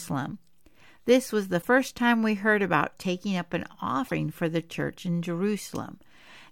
This was the first time we heard about taking up an offering for the church in Jerusalem.